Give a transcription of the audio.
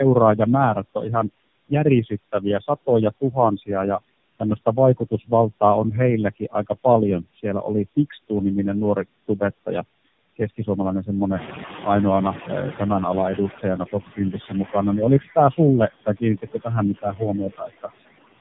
seuraajamäärät on ihan järisyttäviä, satoja tuhansia ja tämmöistä vaikutusvaltaa on heilläkin aika paljon. Siellä oli Tikstu-niminen nuori tubettaja, keskisuomalainen semmoinen ainoana tämän ala edustajana top 10 mukana, niin oliko tämä sulle, tai kiinnittikö tähän mitään huomiota, että,